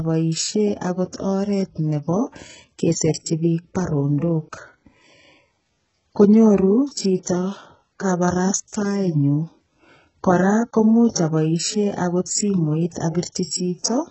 aboisie agot oret nebo kesirchi biik barondok konyoru chito kabarastaenyu. Kora komuch aboisien agot simoit abirchi chito